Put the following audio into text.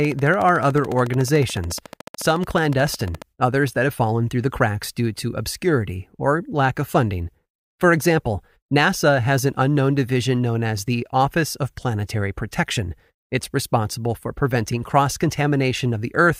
there are other organizations, some clandestine, others that have fallen through the cracks due to obscurity or lack of funding. For example, NASA has an unknown division known as the Office of Planetary Protection. It's responsible for preventing cross contamination of the Earth